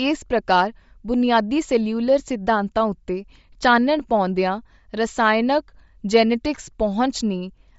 ਇਸ ਪ੍ਰਕਾਰ ਬੁਨਿਆਦੀ ਸੈਲਿਊਲਰ ਸਿਧਾਂਤਾਂ ਉੱਤੇ ਚਾਨਣ ਪਾਉਂਦਿਆਂ ਰਸਾਇਣਕ ਜੀਨੈਟਿਕਸ ਪਹੁੰਚ ਨੇ